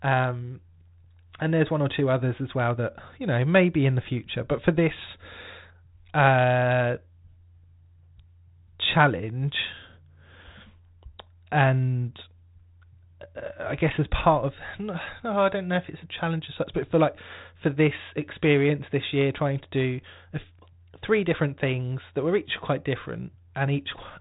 Um, and there's one or two others as well that you know maybe in the future, but for this uh, challenge and uh, I guess as part of no, no, I don't know if it's a challenge as such, but for like for this experience this year, trying to do three different things that were each quite different and each